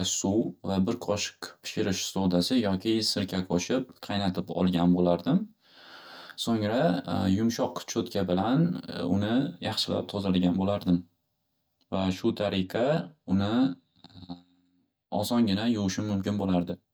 suv va bir qoshiq pishirish sodasi yoki sirka qo'shib qaynatib olgan bo'lardim, so'ngra yumshoq cho'tka bilan uni yaxshilab tozalagan bo'lardim va shu tariqa uni osongina yuvushim mumkin bo'lardi.